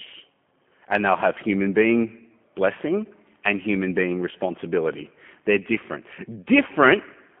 And they'll have human being blessing and human being responsibility. They're different. Different,